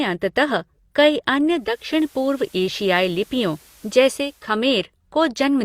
अंततः कई अन्य दक्षिण पूर्व एशियाई लिपियों जैसे खमेर को जन्म